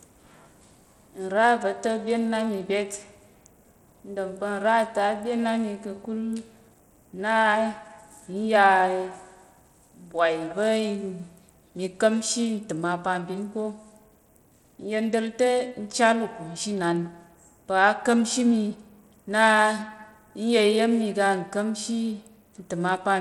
Nra va̱ ta̱ ɓyén á mi byét, n ɗom pa̱ nra va̱ ta̱ á ɓyén á mi ka̱kul, na n ya mbwai i ka̱mshi ntəm apambin ko, n yenda̱l te, n chal uponzhinan pa̱ á ka̱mshi mi na n ya iya̱m iga nka̱mshi ntəm